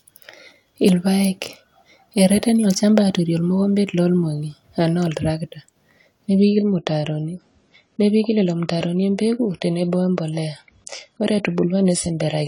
llpaek. Ereteni olchamba aaturie olmokombet loolmong'i anaa oltrakta nepiki ilmutaroni, nepiki lelo mutaaroni embeko tenebo we mbolea, ore etubulua nesemberakini,